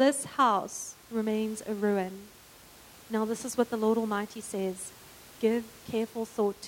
this house remains a ruin? Now, this is what the Lord Almighty says Give careful thought